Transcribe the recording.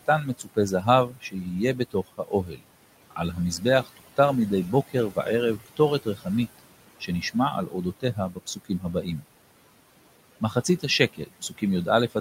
קטן מצופה זהב, שיהיה בתוך האוהל. על המזבח תוכתר מדי בוקר וערב קטורת ריחנית, שנשמע על אודותיה בפסוקים הבאים. מחצית השקל, פסוקים י"א עד ט"ז.